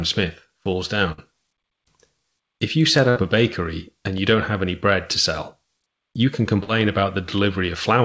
Smith falls down. If you set up a bakery and you don't have any bread to sell, you can complain about the delivery of flour